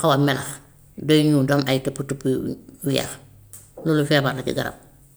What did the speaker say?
xaw a melax day ñuul di am ay tupp-tupp yu weex loolu feebar la ci garab.